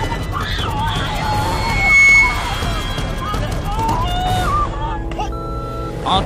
আঠ